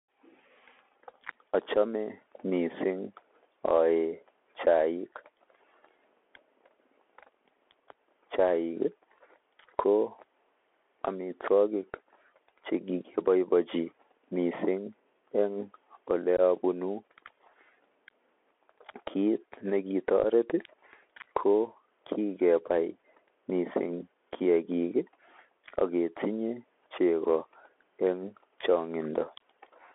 ochome mising oee chaik, chaik iih ko omitwogik chegikiboibochi mising en eleobunuu, kiit nekitoreet iih ko kigebai mising kiagiiim iih akketinye chego en chongindo,